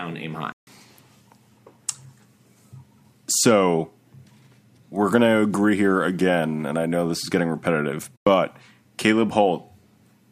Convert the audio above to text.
down Aim High? So we're going to agree here again, and I know this is getting repetitive, but Caleb Holt